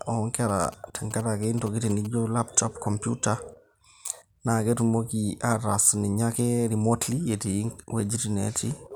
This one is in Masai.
oonkera te enkaraki intokiting' nijo laptop, computer naa ketumoki ataas ninye ake remotely etii iwuejitin neetii,